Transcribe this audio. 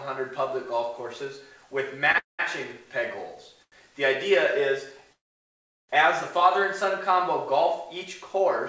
100 public golf courses with matching peg holes. The idea is, as the father and son combo golf each course,